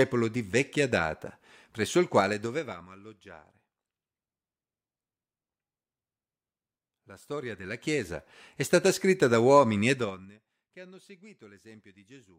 di vecchia data, presso il quale dovevamo alloggiare. La storia della Chiesa è stata scritta da uomini e donne che hanno seguito l'esempio di Gesù